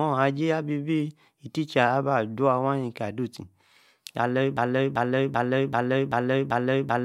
īmimorr aj́íe. abi-ebi eticher. aba dua-waa. ene taa. ado-uttee alane ene ibi-ichui